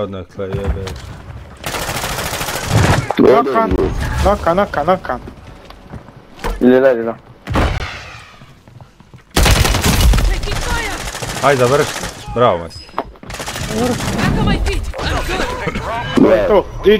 odnekle jebe. Nokan, nokan, nokan, nokan. Ili da, ili ne. Ajde, vrši. Bravo, majstor. Vrši. oh, GG,